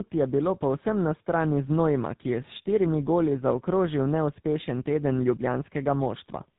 je bilo povsem na strani Znojma, ki je s štirimi goli zaokrožil neuspešen teden ljubljanskega moštva.